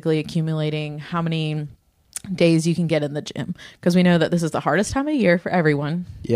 accumulating how many days you can get in the gym because we know that this is the hardest time of year for everyone yeah,